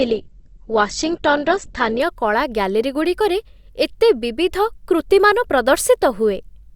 ୱାଶିଂଟନର ସ୍ଥାନୀୟ କଳା ଗ୍ୟାଲେରୀଗୁଡ଼ିକରେ ଏତେ ବିବିଧ କୃତିମାନ ପ୍ରଦର୍ଶିତ ହୁଏ!